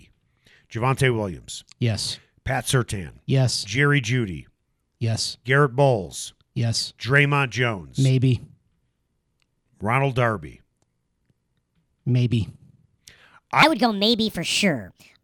Javonte Williams. Yes. Pat Surtain. Yes. Jerry Jeudy. Yes. Garett Bolles. Yes. Dre'Mont Jones. Maybe. Ronald Darby. Maybe. I would go maybe for sure